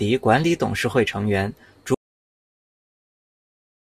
迪管理董事会成员，主